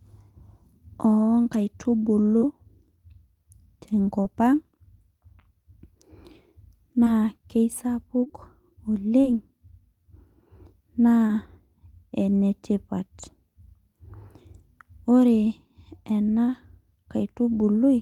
oo nkaitubulu tenakop ang, naa sapuk oleng naa enetipat sii. Ore ena aitubului